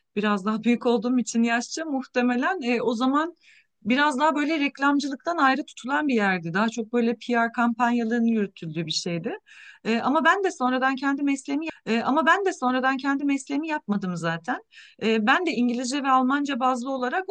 biraz daha büyük olduğum için yaşça muhtemelen e, o zaman biraz daha böyle reklamcılıktan ayrı tutulan bir yerdi. Daha çok böyle PR kampanyalarının yürütüldüğü bir şeydi. E, ama ben de sonradan kendi mesleğimi yapmadım zaten. E, ben de İngilizce ve Almanca bazlı olarak